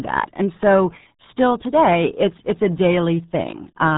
that. And so still today, it's, it's a daily thing.